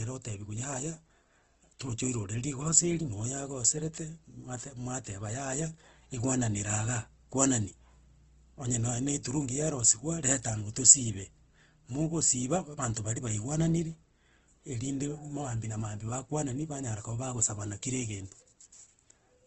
otebiwa yaaya, tocha oirorere rigosa eri, na oye agoserete mwate mwateba yaya, igwananera iga, kwanani onye nonya na eturungi yarosiwa, retango tosibe. Mogosiba, ba- abanto baria baigwananire, erinde maambia na maambia bakwanani, banyara koba bagosabana kera egento.